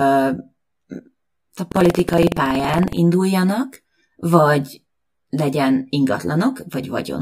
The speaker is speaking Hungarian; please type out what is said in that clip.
uh, a politikai pályán induljanak, vagy legyen ingatlanok, vagy vagyonuk.